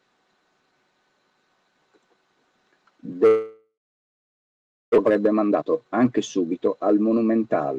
De avrebbe mandato anche subito al Monumentale